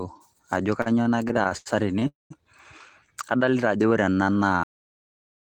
ajo kanyioo nagira aasa tene. Kadolita ajo ore ena naa